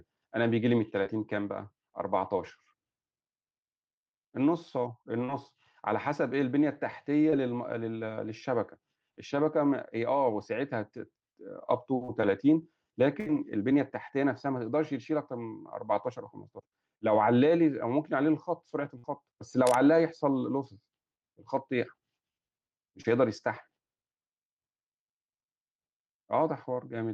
انا بيجي لي من 30 كام بقى 14 النص اهو النص على حسب ايه البنيه التحتيه للم... لل... للشبكه الشبكه م- هي اه وسعتها اب تو 30 لكن البنيه التحتيه نفسها ما تقدرش تشيل اكتر من 14 او 15 لو علالي او ممكن يعلي الخط سرعه الخط بس لو علاه يحصل لوسز الخط يح- مش هيقدر يستحمل اه ده حوار جامد